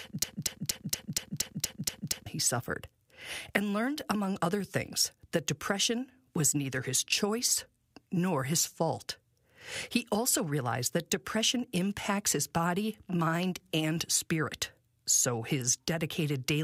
he suffered, and learned, among other things, that depression was neither his choice nor his fault. He also realized that depression impacts his body, mind, and spirit. So his dedicated daily